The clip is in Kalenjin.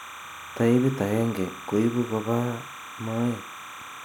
Taipit aenge koibu kobaa moet